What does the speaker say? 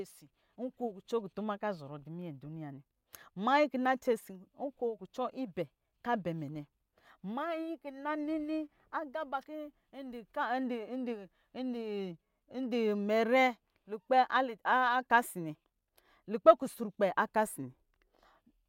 si nko kucɔ kutuma ka zɔrɔ di minyuɛ nduniya nɛ, mayi kina cɛsi nko kucɔ ibɛ ka bɛ mɛ nɛ, mayi kina nini, aga ba kin ndi ndi ndi mɛrɛ lukpɛ asi, lukpɛ kusrukpɛ akasi,